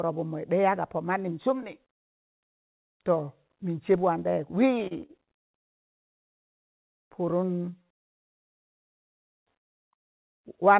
wọrọpaụm yị ɗa yaga pọ manịm sụmnị. to mịn sẹb waan taịzẹ wịị, pụdụn